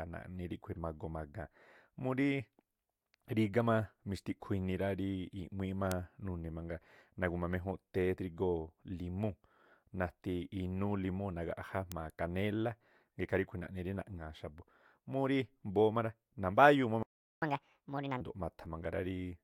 méjúúnꞌ ma̱goo ma̱ga̱a̱n, múrí rígá mbaꞌja inii rí mixtiꞌkhuu inii rá i̱ꞌwíín má nuni̱ mangaa. Nagu̱ma méjúúnꞌ téé drígóo̱ limúu̱, nathi inúú limúu̱ nagaꞌjá jma̱a kanélá ikhaa ríꞌkhui naꞌni rí naŋa̱a̱ xa̱bu̱. Múrí mbóó má rá, nambáyuu má mangaa murí nando̱ ma̱tha̱ mangaa rá ríí